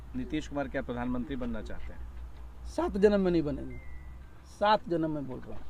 नीतीश कुमार क्या प्रधानमंत्री बनना चाहते हैं सात जन्म में नहीं बनेंगे सात जन्म में बोल रहा